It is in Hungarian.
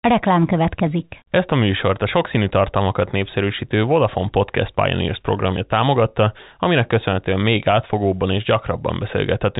Reklám következik. Ezt a műsort a sokszínű tartalmakat népszerűsítő Vodafone Podcast Pioneers programja támogatta, aminek köszönhetően még átfogóbban és gyakrabban beszélgethetünk